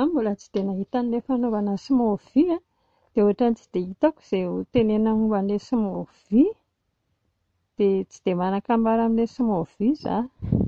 mbola tsy dia nahita an'ilay fanaovana smoothie a dia ohatran'ny tsy dia hitako izay ho tenenina momba an'ilay smoothie, dia tsydia manan-kambara amin'ilay smoothie izaho